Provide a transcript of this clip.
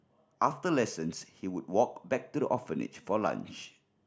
after lessons he would walk back to the orphanage for lunch